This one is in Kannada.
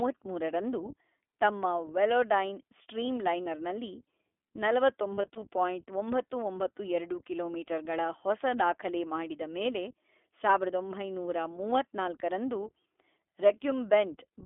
ಮೂವತ್ತ್ಮೂರರಂದು ತಮ್ಮ ವೆಲೋಡೈನ್‌ ಸ್ಟ್ರೀಮ್‌ಲೈನರ್‌ನಲ್ಲಿ ನವತ್ತೊಂಬತ್ತು ಪಾಯಿಂಟ್ ಒಂಬತ್ತು ಒಂಬತ್ತು ಎರಡು ಕಿಲೋ ಮೀಟರ್ ಗಳ ಹೊಸ ದಾಖಲೆ ಮಾಡಿದ ಮೇಲೆ ಸಾವಿರದ ಒಂಬೈನೂರ ಮೂವತ್ತ್ನಾಲ್ಕು ರಂದು ರೆಕ್ಯುಂಬೆಂಟ್‌